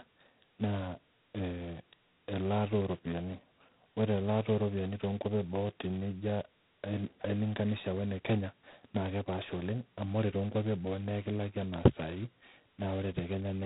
naa, elaata oo ropiyiani amu ore elaata oo ropiyiani too nkoitoi e boo naa tenijio ai linganisha oo ne kenya naa kepaasha oleng amu ore too nkuapi e boo naa ekilaki anaa sai naa ore te Kenya naa